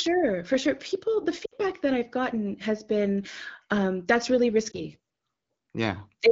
sure. For sure. People, the feedback that I've gotten has been um, that's really risky. Yeah. It's